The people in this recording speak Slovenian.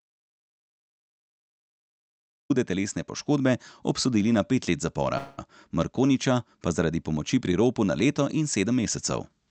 hude telesne poškodbe obsodili na pet let zapora, Mrkonjića pa zaradi pomoči pri ropu na leto in sedem mesecev.